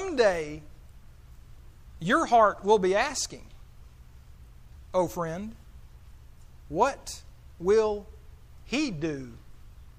Someday your heart will be asking, O oh friend, what will he do